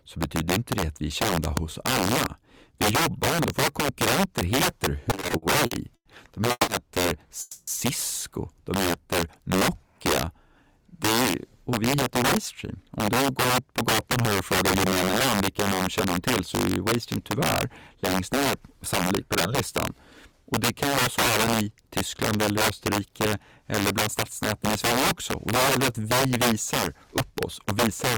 så betyder inte det att vi är kända hos alla vi jobbar ändå. Våra konkurrenter heter Huawei, de heter Cisco, de heter Nokia. Är, och vi heter Waystream. Om du går ut på gatan här och frågar gemene man vilka namn känner de till så är ju Waystream tyvärr längst ner sannolikt på den listan. Och det kan ju vara så även i Tyskland eller Österrike eller bland stadsnäten i Sverige också. Och då gäller det att vi visar upp oss och visar